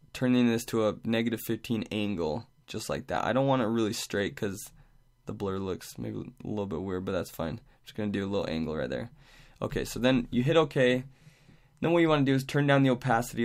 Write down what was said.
turning this to a negative 15 angle just like that. I don't want it really straight because the blur looks maybe a little bit weird, but that's fine. I'm just gonna do a little angle right there. Okay, so then you hit okay. Then what you wanna do is turn down the opacity